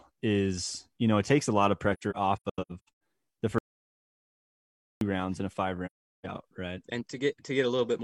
is, you know, it takes a lot of pressure off of the first two rounds in a five round workout, right? And to get, to get a little bit